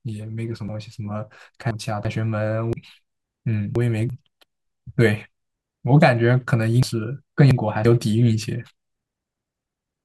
也没个什么其他东西，什么凯旋门我也没，嗯，对，我感觉可能英国还是更有底蕴一些。